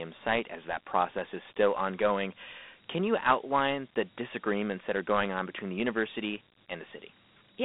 site as that process is still ongoing. Can you outline the disagreements that are going on between the university and the city?